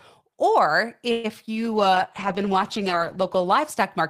or if you uh, have been watching our local livestock